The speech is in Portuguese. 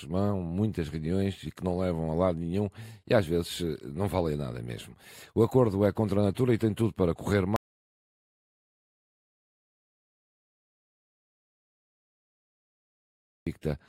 de mão, muitas reuniões e que não levam a lado nenhum e às vezes eh, não valem nada mesmo. O acordo é contra a natura e tem tudo para correr mal convicta,